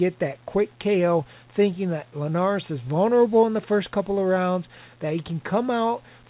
get that quick KO, thinking that Linares is vulnerable in the first couple of rounds, that he can come out,